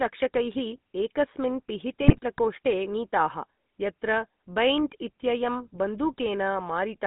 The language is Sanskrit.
रक्षकैः एकस्मिन् पिहिते प्रकोष्टे नीताः, यत्र बैन्ट् इत्ययं बन्दूकेन मारितः।